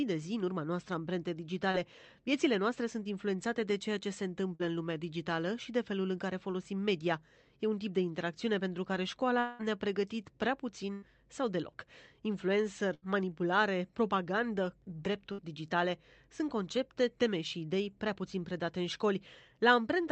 de zi în urma noastră amprente digitale. Viețile noastre sunt influențate de ceea ce se întâmplă în lumea digitală și de felul în care folosim media E un tip de interacțiune pentru care școala ne-a pregătit prea puțin sau deloc. Influencer, manipulare, propagandă, drepturi digitale sunt concepte, teme și idei prea puțin predate în școli. La Amprenta